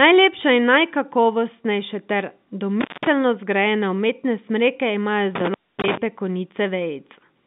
Najlepše in najkakovostnejše ter res domiselno zgrajene umetne smreke imajo lepe konice vejic.